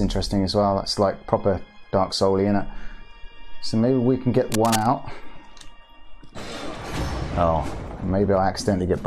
interesting as well. That's like proper Dark Soul-y, it. So maybe we can get one out. Oh, maybe I accidentally get